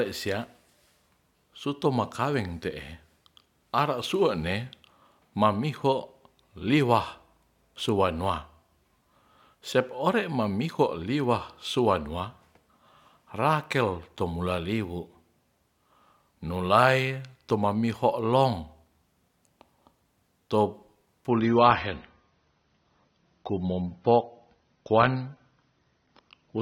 Ore' sia sutu makaweng te'e ara suene mamiho liwah suwanua sep ore' mamiho liwah suwanuarakel tomulaliwo nulai tumamiho long topuliwahen kumompokuan